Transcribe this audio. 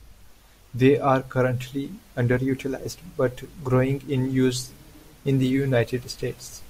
They are currently underutilized but growing in use in the United States.